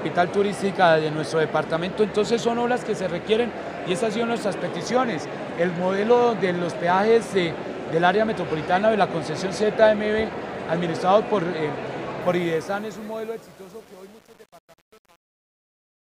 capital turística de nuestro departamento, entonces son obras que se requieren y esas han sido nuestras peticiones. El modelo de los peajes del área metropolitana de la concesión ZMB administrado por, eh, por IDESAN es un modelo exitoso que hoy muchos departamentos lo han venido pidiendo,